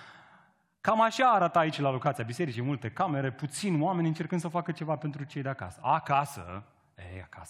Cam așa arată aici la locația bisericii, multe camere, puțin oameni încercând să facă ceva pentru cei de acasă. Acasă, e, acasă